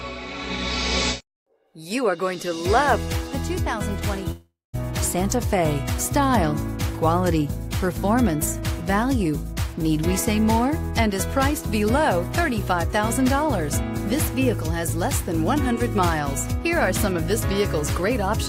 You are going to love the 2023 Santa Fe. Style, quality, performance, value. Need we say more? And is priced below $35,000. This vehicle has less than 100 miles. Here are some of this vehicle's great options.